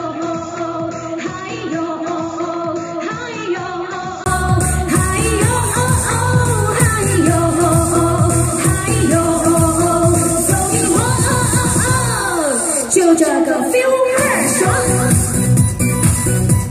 就这个 feel 倍儿爽，